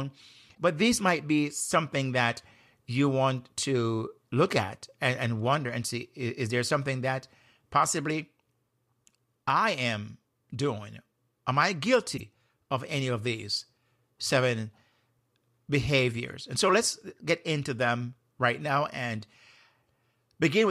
But these might be something that you want to look at and, and wonder and see is, is there something that possibly I am doing? Am I guilty of any of these seven behaviors? And so let's get into them right now and begin with